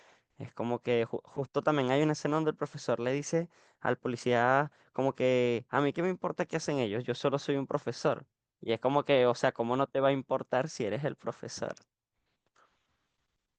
es como que ju- justo también hay una escena donde el profesor le dice al policía como que a mí qué me importa qué hacen ellos, yo solo soy un profesor. Y es como que, o sea, ¿cómo no te va a importar si eres el profesor?